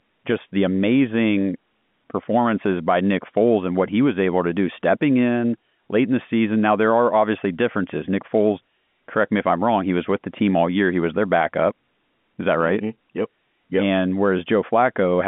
just the amazing performances by Nick Foles and what he was able to do stepping in late in the season. Now there are obviously differences. Nick Foles correct me if I'm wrong, he was with the team all year. He was their backup. Is that right? Mm-hmm. Yep. yep. And whereas Joe Flacco